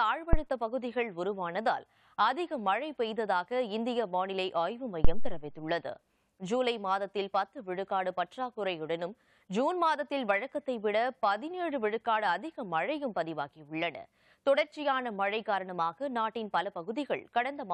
தாழ்வழுத்த பகுதிகள் உருவானதால் அதிக மழை பெய்ததாக இந்திய வானிலை ஆய்வு மையம் தெரிவித்துள்ளது ஜூலை மாதத்தில் பத்து விழுக்காடு பற்றாக்குறையுடனும் ஜூன் மாதத்தில் வழக்கத்தை விட பதினேழு விழுக்காடு அதிக மழையும் பதிவாகியுள்ளன தொடர்ச்சியான மழை காரணமாக நாட்டின் பல பகுதிகள் கடந்த